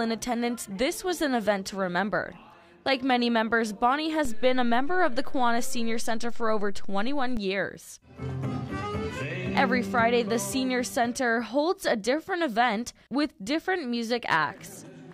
in attendance, this was an event to remember. Like many members, Bonnie has been a member of the Kiwanis Senior Center for over 21 years. Every Friday, the Senior Center holds a different event with different music acts.